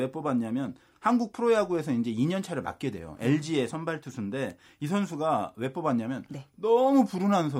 왜 뽑았냐면 한국 프로야구에서 이제 2년 차를 맡게 돼요. LG의 네. 선발 투수인데 이 선수가 왜 뽑았냐면 네. 너무 불운한